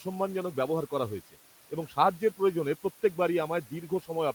অসম্মানজনক ব্যবহার করা হয়েছে এবং সাহায্যের প্রয়োজনে প্রত্যেক বারই আমায় দীর্ঘ সময়